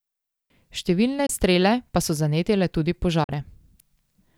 Številne strele pa so zanetile tudi požare.